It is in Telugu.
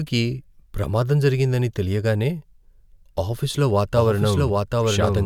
ప్రమాదం జరిగిందని తెలియగానే ఆఫీసులో వాతావరణం విషాదంగా